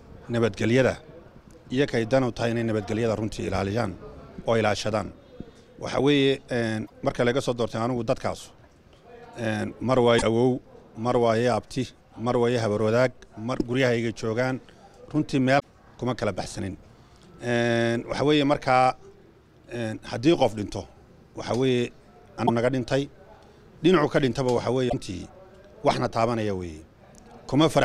nabadgelyada iyakay danu tahay inay nabadgelyada runtii ilaaliyaan oo ilaashadaan waxaa weeye marka laga soo doortay anugu dadkaas mar waaye awow mar waaye abti mar waaye habarwadaag mar guryahayga joogaan runtii meella kuma kala baxsanin waxaa weeye markaa haddii qof dhinto waxaa weeye naga dhintay dhinacu ka dhintaba waxaa weeye runtii waxna taabanaya weeye kuma